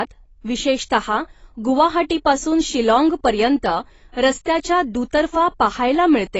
विशेषतः गुवाहाटीपासून शिलाँग पर्यंत रस्त्याच्या दुतर्फा पाहायला मिळते.